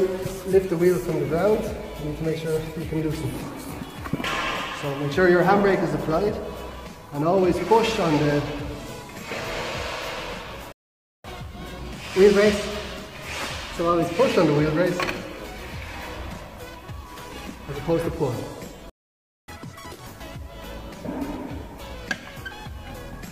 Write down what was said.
lift the wheel from the ground, you need to make sure you can loosen. So make sure your handbrake is applied and always push on the wheel brace. So always push on the wheel brace as opposed to pull.